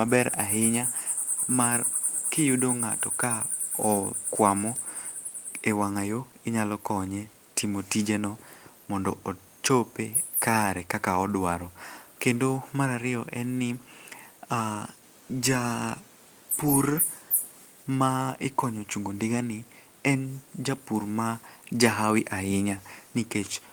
maber ahinya mar kiyudo ng'ato ka okwamo e wang'ayo inyalo konye timo tijeno mondo ochope kare kaka odwaro. Kendo mar ariyo en ni japur ma ikonyo chungo ndigani en japur ma jahawi ahinya nikech